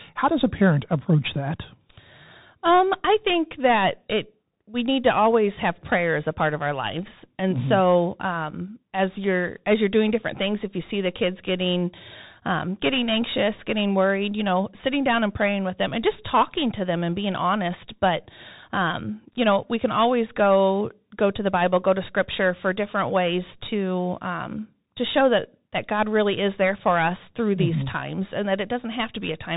How does a parent approach that? Um, I think that it we need to always have prayer as a part of our lives and mm-hmm. so um, as you're as you're doing different things if you see the kids getting um, getting anxious getting worried you know sitting down and praying with them and just talking to them and being honest but um, you know we can always go go to the bible go to scripture for different ways to um, to show that that God really is there for us through these mm-hmm. times and that it doesn't have to be a time